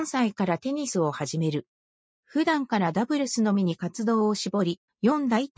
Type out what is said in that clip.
歳からテニスを始める。普段からダブルスのみに活動を絞り、4大